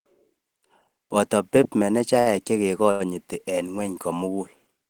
Poto pep manejaeek chek kanyiiti eng ngwony komugul